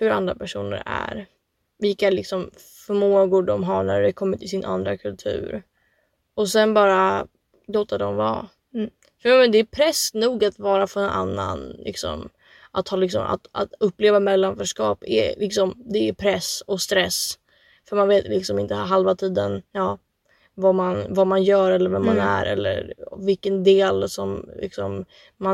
hur andra personer är. Vilka liksom förmågor de har när det kommer till sin andra kultur. Och sen bara låta dem vara. Mm. För men det är press nog att vara för en annan. Liksom. Att, ha, liksom, att, att uppleva mellanförskap är, liksom, det är press och stress. För man vet liksom inte halva tiden ja, vad, man, vad man gör eller vem mm. man är eller vilken del som liksom, man